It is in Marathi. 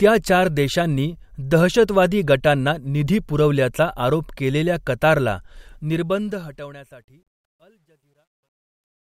त्या चार देशांनी दहशतवादी गटांना निधी पुरवल्याचा आरोप केलेल्या कतारला, निर्बंध हटविण्यासाठी अल जझिरा बंद करण्यासह